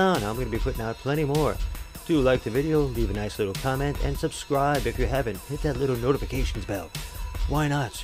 around. I'm going to be putting out plenty more. Do like the video, leave a nice little comment, and subscribe if you haven't. Hit that little notifications bell. Why not? So